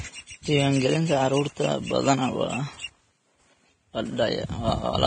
Diiwaangelinta carruurta badanaa waa la